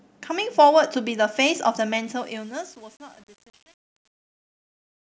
coming forward to be the face of the mental illness was not a decision she agonised over